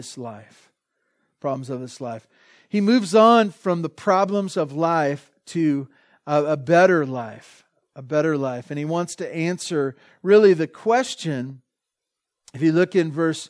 this life. Problems of this life. He moves on from the problems of life to a, a better life, a better life. And he wants to answer really the question if you look in verse